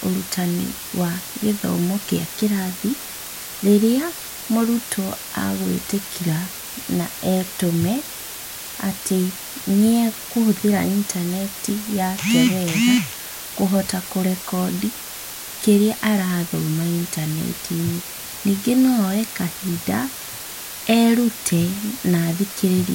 ũrutani wa gĩthomo kĩa kĩrathi rĩrĩa mũrutwo agũĩtĩkĩra na etũme atĩ nĩ ekũhũthĩra intaneti yake wega kũhota kũrekondi ĩrĩa arathoma intaneti-inĩ. Ningĩ no oe kahinda erute na athikĩrĩrie,